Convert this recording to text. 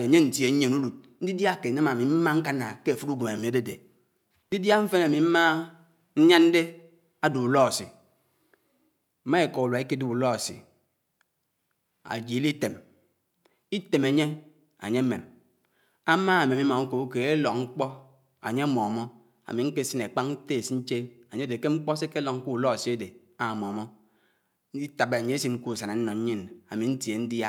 ányé ántíé ñyién ùlùd, ñdídíá ámì mmá ñkànà ké áfùrú ùgwém ámì ádédé. Ñdídíá mfén ámí mmáhá ñnían dé ád’ùlósí. Émá éká ùlùá íkídéb ùlósí ájìs ítém, ítém ányé, ányémém. Ámá ámém ímá ùkédùkéd élóñ mkpó anyé mómó, ámì ñkésín ékpàñ ñtés ñché, ányé dé ké mkpó sé ekélóñ k’ùlósí ádé ámómó. Étábá ányé ésín k’ùsán ánnó ñyién, ámì ntié ñdiá.